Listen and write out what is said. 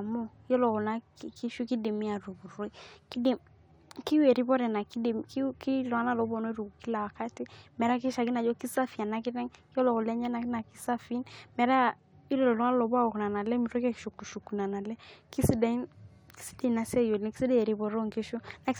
amu yiolo kunakishu kidimi qtupuroi keyieu ltunganak na keponu aituku metaa kesafi enakiteng metayiolo ltunganak oponu ainyangu mitokibaishukuku na